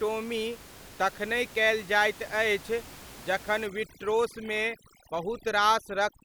तखनहि कयल जाइत अछि जखन विट्रोसमे बहुत रास रक्त